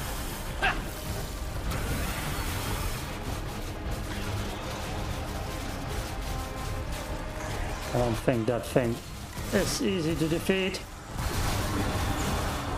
don't think that thing is easy to defeat.